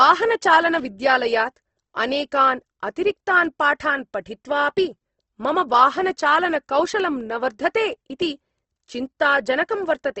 वाहनचालनविद्यालयात् अनेकान् अतिरिक्तान् पाठान् पठित्वा अपि मम वाहनचालनकौशलम् न वर्धते इति चिन्ताजनकं वर्तते।